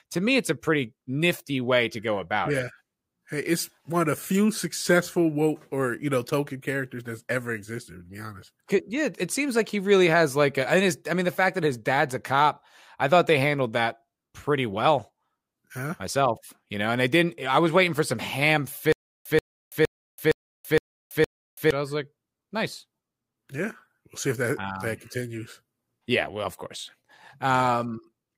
to me, it's a pretty nifty way to go about it. It's one of the few successful woke or you know token characters that's ever existed. To be honest, yeah, it seems like he really has like a, and his, I mean the fact that his dad's a cop, I thought they handled that pretty well huh? myself, you know. And I didn't. I was waiting for some ham-fisted I was like, nice. Yeah, we'll see if that um, that continues. Yeah, well, of course. Um,